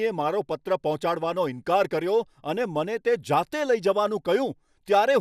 મારો પત્ર પહોંચાડવાનો ઈન્કાર કર્યો અને મને તે જાતે લઈ જવાનું કહ્યું ત્યારે